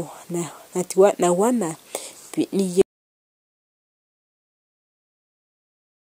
natiu anaa iniyieu